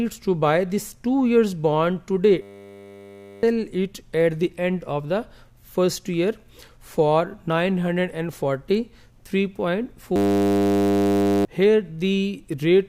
needs to buy this two years bond today sell it at the end of the first year for 943.40 here the rate